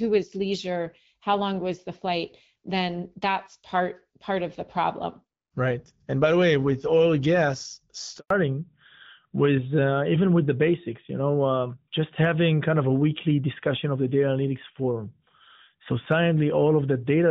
who is leisure how long was the flight then that's part part of the problem right and by the way with oil gas starting with uh, even with the basics you know um, just having kind of a weekly discussion of the data analytics forum so suddenly, all of the data